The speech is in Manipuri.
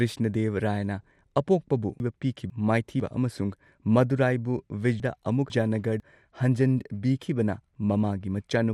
ꯀ꯭ꯔꯤꯁꯅꯗꯦꯕ ꯔꯥꯌꯅ ꯑꯄꯣꯛꯄꯕꯨ ꯃꯥꯏꯊꯤꯕ ꯄꯤꯈꯤꯕ ꯑꯃꯁꯨꯡ ꯃꯗꯨꯔꯥꯏꯕꯨ ꯕꯤꯖꯌꯅꯒꯔꯗ ꯑꯃꯨꯛ ꯍꯟꯖꯟꯕꯤꯈꯤꯕꯅ ꯃꯃꯥꯒꯤ ꯃꯆꯥꯅꯨꯄꯥ